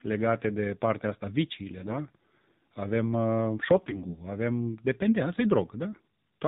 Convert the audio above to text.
legate de partea asta, viciile, da? Avem uh, shopping-ul, avem dependența, asta e drog, da?